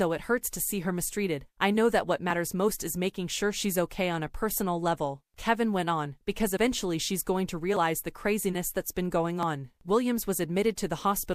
though it hurts to see her mistreated, I know that what matters most is making sure she's okay on a personal level. Kevin went on, because eventually she's going to realize the craziness that's been going on. Williams was admitted to the hospital